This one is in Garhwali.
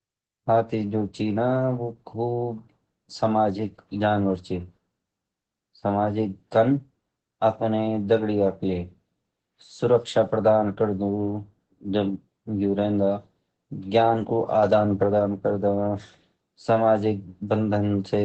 हठी जो ची न वो सामाजिक जानवर चीसमाजिक कन अपने दगड़िया कई लिए सुतराक्षा प्रदान करदु जब यु रहन्दा ज्ञान का अदन करदा सामाजिक बंधन